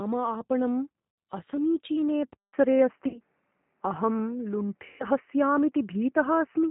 आपणं असमीचीने परिसरे अस्ति। अहं लुण्ठितः स्यामिति भीतः अस्मि।